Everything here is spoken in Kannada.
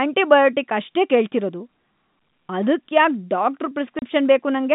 ಆಂಟಿಬಯೋಟಿಕ್‌ ಅಷ್ಟೇ ಕೇಳ್ತಿರೋದು! ಅದುಕ್ಯಾಕ್‌ ಡಾಕ್ಟ್ರು ಪ್ರಿಸ್ಕ್ರಿಪ್ಷನ್ ಬೇಕು ನಂಗೆ?